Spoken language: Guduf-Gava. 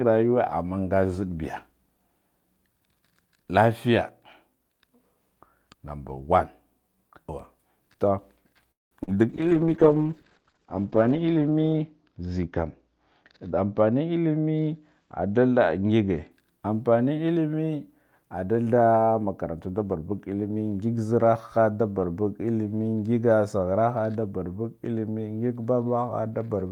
rayuwa amman nga nzidde biya lafiya numba wunn awa, to dagga illime kam apane illime zekan ampane illime adalda ngige ampane illime adalda ngige ampane illime adalda makarantu nila barbaga illime ngig zeraha nda barbuga illime ngiga sa kharaha ah nda barbuga, illime ngig ngig bubba.